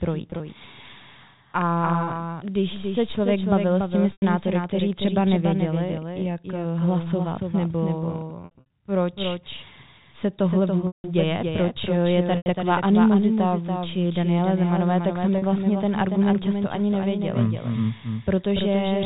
projít. Uh, a když se člověk bavil s těmi senátory, kteří třeba nevěděli, jak eh, hlasovat nebo proč se tohle vůbec děje, proč eh, je tady taková animozita vůči Daniele Zemanové, tak sami vlastně ten argument často ani nevěděli. Mm, mm. Protože